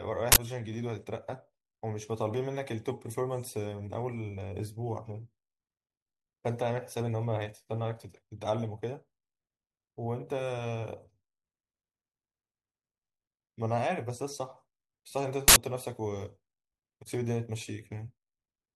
رايح بوزيشن جديد وهتترقى ومش مطالبين منك التوب بيرفورمانس من اول آه، اسبوع فانت عامل حساب ان هم هيستنوا عليك تت- تتعلم وكده وانت ما انا عارف بس ده الصح الصح إن انت تحط نفسك و- وتسيب الدنيا تمشيك يعني